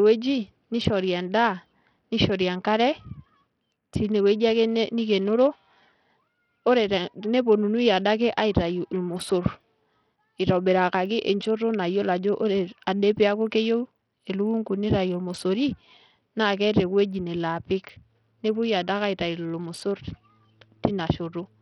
wueji, neishori endaa, neishori enkare teine wueji ake neikenoro, nepuonuni ade ake aitayu ilmosor, eitobirakaki enchoto eyiolo ajo ore ade ake peaku keyou elukung'u neitayu olmosori, naa keata ewueji nalo apik, newuoi ade ake aitayu lelo mosor teinashoto.